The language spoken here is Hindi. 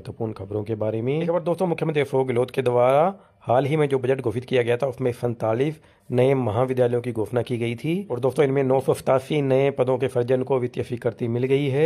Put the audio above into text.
महत्वपूर्ण खबरों के बारे में खबर दोस्तों मुख्यमंत्री अशोक गहलोत के द्वारा हाल ही में जो बजट घोषित किया गया था उसमें सैंतालीस नए महाविद्यालयों की घोषणा की गई थी और दोस्तों इनमें नौ नए पदों के सर्जन को वित्तीय स्वीकृति मिल गई है